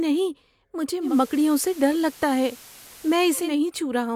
نہیں! مجھے مکڑیوں سے ڈر لگتا ہے۔ میں اسے نہیں چھو رہا